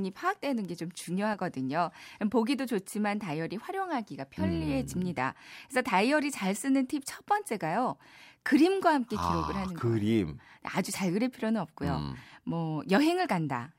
파악되는 게 좀 중요하거든요. 보기도 좋지만 다이어리 활용하기가 편리해집니다. 음. 그래서 다이어리 잘 쓰는 팁 첫 번째가요. 그림과 함께 아, 기록을 아, 하는 거예요. 아주 잘 그릴 필요는 없고요. 음. 뭐 여행을 간다.